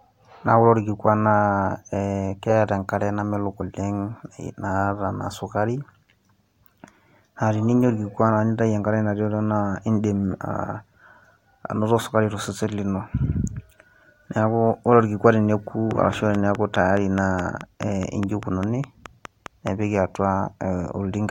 naa ore orkikuaa naa keeta enkare namelok oleng naata ena sukari, naa teninyia olkikua naa nintayu enkare natii atua, naa idim, aa anoto sukari tosesen lino. neeku ore orkikua teneku ashu teneeku tayari naa iji ikunini, nepiki atua oltinka